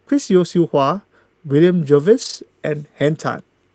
Chris Yeo Siew Hua William Jervois and Henn Tan